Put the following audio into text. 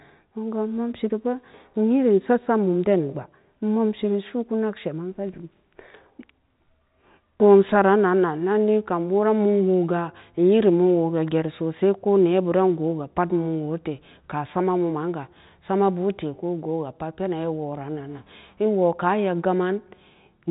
nogga immomsiri fa in'nyiri insa-sat mumdeni kaba immomsiri. su'uku nag shemar kajum go'on saran-nan-nan lallaikam wora mumwoga in'nyiri mumwo ga geri sosai ko ne burun go'oga pot mumwote ka'a sama mum'manga samabu te ko go'o ga pat penan iworan-nan-nan iwo ka'an iya gaman